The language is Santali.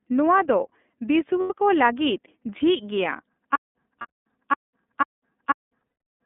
ᱱᱚᱣᱟ ᱫᱚ ᱫᱤᱥᱩᱣᱟᱹ ᱠᱚ ᱞᱟᱹᱜᱤᱫ ᱡᱷᱤᱡ ᱜᱮᱭᱟ